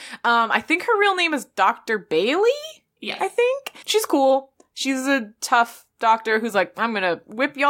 Um, I think her real name is Doctor Bailey. Yeah, I think she's cool. She's a tough doctor who's like, I'm gonna whip y'all